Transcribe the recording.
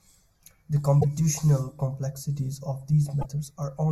The computational complexities of these methods are only